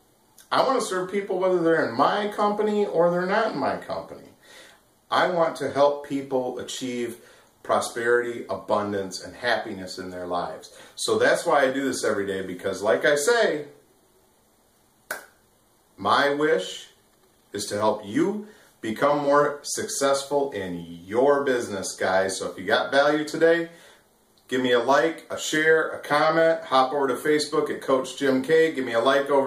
I want to serve people whether they're in my company or they're not in my company. I want to help people achieve prosperity, abundance, and happiness in their lives. So that's why I do this every day because, like I say, my wish is to help you become more successful in your business, guys. So if you got value today, Give me a like, a share, a comment. Hop over to Facebook at Coach Jim K. Give me a like over